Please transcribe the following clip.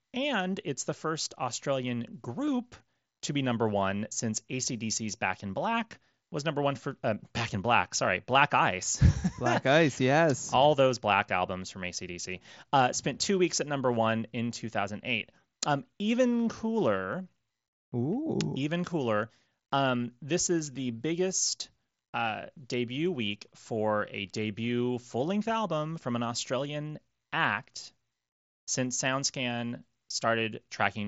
And it's the first Australian group to be number one since ACDC's Back in Black was number one for uh, Back in Black, sorry, Black Ice. Black Ice, yes. All those black albums from ACDC. Uh, spent two weeks at number one in 2008. Um, even cooler, Ooh. even cooler, um, this is the biggest uh, debut week for a debut full length album from an Australian act since SoundScan started tracking